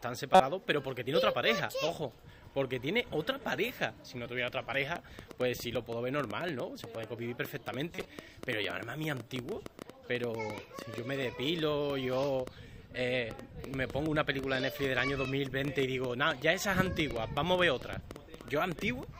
están separados, pero porque tiene otra pareja, ojo, porque tiene otra pareja. Si no tuviera otra pareja, pues sí lo puedo ver normal, ¿no? Se puede convivir perfectamente. Pero ya llamarme a mí antiguo, pero si yo me depilo, yo eh, me pongo una película de Netflix del año 2020 y digo, no, ya esas antiguas. vamos a ver otra. Yo antiguo,